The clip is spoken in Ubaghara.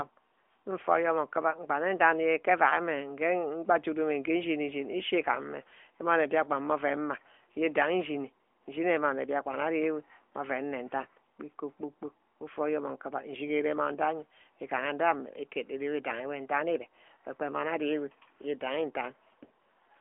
mfer oyomo nkibiha mbanga nden ekpe euak mme mpaduneme nge nchin-chin ichika eme mme emon mbiakpan ken ne ḿma owor idanihi inshini. ishini emon biakpan mere oven nne ndan. ke iku-kporkpork mfe oyormo nkeba njere aman ewe igaha bah amon ari'ewe. owi danha ndan